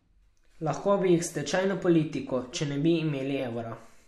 Lahko bi jih s tečajno politiko, če ne bi imeli evra.